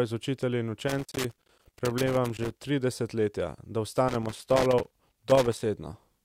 z učitelji in učenci premlevam že tri desetletja, da vstanemo s stolov, dobesedno!